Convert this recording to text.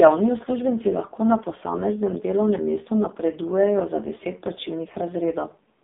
Javni uslužbenci lahko na posameznem delovnem mestu napredujejo za deset plačnih razredov.